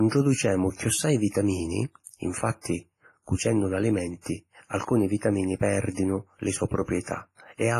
ntroducemu chiossai vitamini (infatti, cucennu l'alimenti, alcuni vitamini pèrdinu li so' propietà e